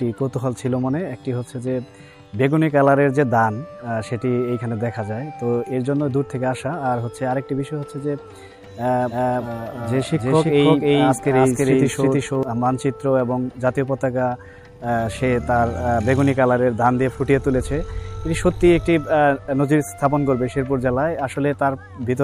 কৌতূহল ছিল মানে একটি হচ্ছে যে বেগুনি কালারের যে দান সেটি এইখানে দেখা যায় তো এর জন্য দূর থেকে আসা আর হচ্ছে আরেকটি বিষয় হচ্ছে যে যে শিক্ষক এই আজকের এই স্মৃতিসৌধ মানচিত্র এবং জাতীয় পতাকা সে তার বেগুনি কালারের দান দিয়ে ফুটিয়ে তুলেছে এটি সত্যি একটি নজির স্থাপন করবে শেরপুর জেলায় আসলে তার ভিতরে